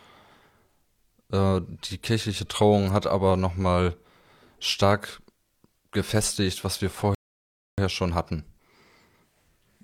Äh, die kirchliche Trauung hat aber nochmal stark gefestigt, was wir vorher schon hatten.